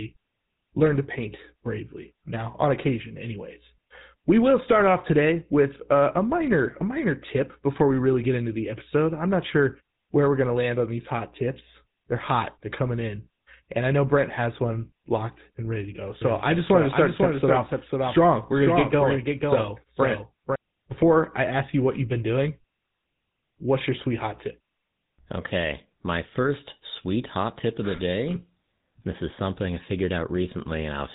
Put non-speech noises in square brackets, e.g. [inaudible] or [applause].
learn to paint bravely. Now, on occasion, anyways. We will start off today with uh, a minor a minor tip before we really get into the episode. I'm not sure where we're going to land on these hot tips. They're hot. They're coming in. And I know Brent has one locked and ready to go. So I just wanted to start this episode off strong. We're going to get going. So, Brent, before I ask you what you've been doing, what's your sweet hot tip? Okay. My first sweet hot tip of the day. [laughs] This is something I figured out recently, and I've